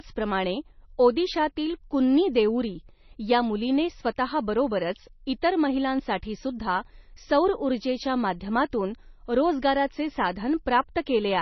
त्याचप्रमाणे ओदीशातील कुन्नी देउरी या मुलीने स्वतहा बरोबरच इतर महिलांसाठी सुद्धा सौरउर्जेच्या माध्यमातून रोजगाराचे साधन प्राप्त केले